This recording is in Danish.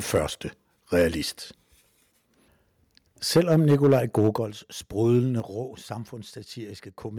første realist. Selvom Nikolaj Gogols sprudlende rå samfundsstatiriske